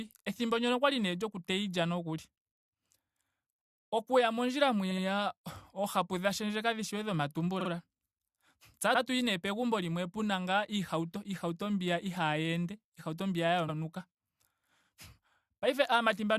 Ethimbo ndyoka okwali nee lyoku teya iilya nokuli. Okuya mondjila mwiya oohapu dha shendje kadhi shiwe dhomatumbula. tse otatu pegumbo limwe pena ngaa iihauto. iihauto mbiya ihaayi ende. Iihauto mbiya ya yonuka. Paife aamatu mbano